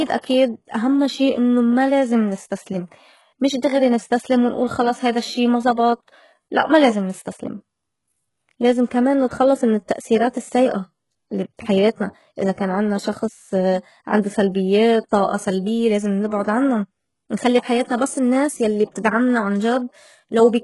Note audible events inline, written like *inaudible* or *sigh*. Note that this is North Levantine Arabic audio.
أكيد أهمّا شي إنّو ما لازم نستسلم مش دغري نستسلم ونقول خلص هيدا الشّي ما زبط لأ ما لازم نستسلم. لازم كمان نتخلّص من التأثيرات السّيئة الي بي حياتنا إذا كان عنّا شخص *hesitation* عندوا سلبيّات طاقة سلبيّة لازم نبعُد عنُّن نخلّي بحياتنا بس النّاس يلي بتدعمنا عنجد لو بي